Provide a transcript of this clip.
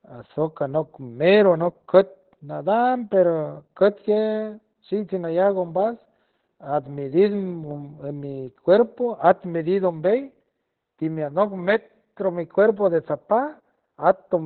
Asoc anoc cumero anoc coit nadam pero coit quien shi shi meeal conpas admidir mun mi cuerpo at me dido mbey time anoc met metro mi cuerpo de sapa atombey